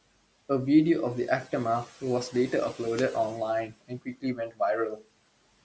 A video of the aftermath was later uploaded online and quickly went viral